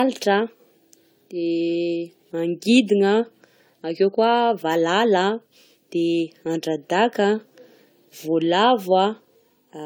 lalitra, de angidigna, akeo koà valala, de andradàka, vaolavo an, a